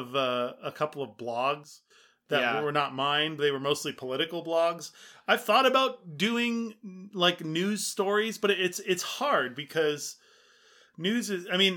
of uh, a couple of blogs that yeah. were not mine. They were mostly political blogs. I've thought about doing like news stories, but it's it's hard because news is. I mean,